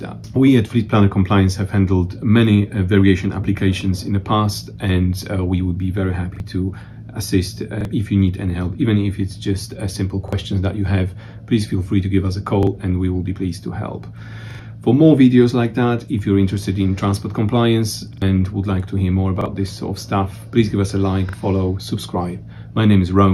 that. We at Fleet Planner Compliance have handled many uh, variation applications in the past and uh, we would be very happy to assist uh, if you need any help, even if it's just a uh, simple question that you have, please feel free to give us a call and we will be pleased to help. For more videos like that, if you're interested in transport compliance and would like to hear more about this sort of stuff, please give us a like, follow, subscribe. My name is Roman.